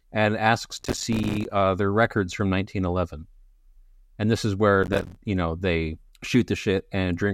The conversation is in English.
and asks to see uh, their records from 1911. And this is where that you know they shoot the shit and drink